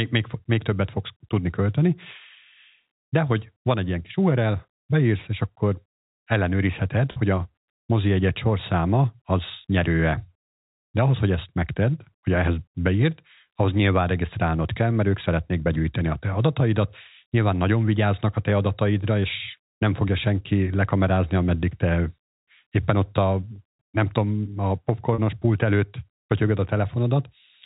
még, még többet fogsz tudni költeni. De hogy van egy ilyen kis URL, beírsz, és akkor ellenőrizheted, hogy a mozi egyet sorszáma az nyerőe, De ahhoz, hogy ezt megted, hogy ehhez beírd, ahhoz nyilván regisztrálnod kell, mert ők szeretnék begyűjteni a te adataidat. Nyilván nagyon vigyáznak a te adataidra, és nem fogja senki lekamerázni, ameddig te éppen ott a, nem tudom, a popcornos pult előtt pötyögöd a telefonodat.